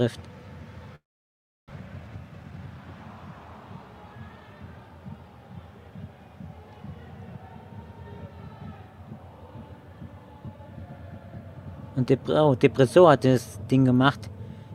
trifft. Und Depre oh, Depresso hat das Ding gemacht